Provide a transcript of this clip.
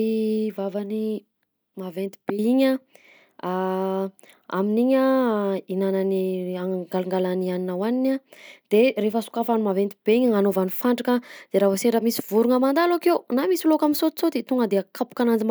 voay vavany maventy be igny a: amin'igny a ihinanany angalangalany hanina hohanina a, de rehefa sokafany maventy be igny agnanaovany fandrika; de raha vao sendra misy vorogna mandalo akeo na misy laoka misaotisaoty, tonga de akapoka ananjy